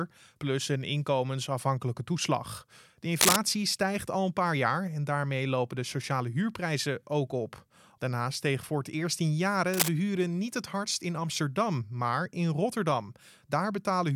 plus een inkomensafhankelijke toeslag. De inflatie stijgt al een paar jaar en daarmee lopen de sociale huurprijzen ook op. Daarnaast steeg voor het eerst in jaren de huren niet het hardst in Amsterdam, maar in Rotterdam. Daar betalen